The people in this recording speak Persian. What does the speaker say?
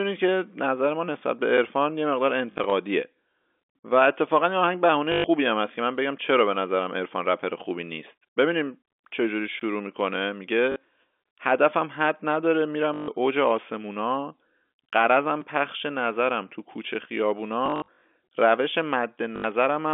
که نظر ما نسبت به عرفان یه مقدار انتقادیه و اتفاقا این آهنگ بهونه خوبی هم هست که من بگم چرا به نظرم عرفان رپر خوبی نیست ببینیم چجوری شروع میکنه میگه هدفم حد نداره میرم اوج آسمونا قرزم پخش نظرم تو کوچه خیابونا روش مد نظرم